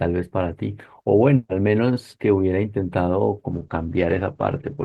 tal vez para ti. O bueno, al menos que hubiera intentado como cambiar esa parte,